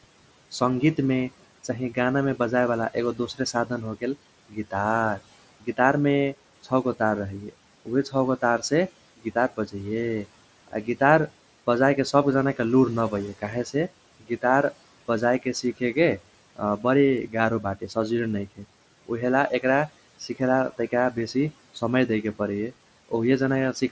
सङ्गीतमे चाहे गानामे बजाए वाला एगो दोसरे साधन होगेल गितार। गितारमे छगो तार रहैये। उहे छगो तारसे गितार बजैये। आ गितार बजाएके सबजनाके लुर नअबैये काहेसे गितार बजाएके सीखेके बरी गारो बाटे सजिलो नैखे। ऊहेला एक्रा सीखेला तैका बेसी समय दैके परैये। सीख्ते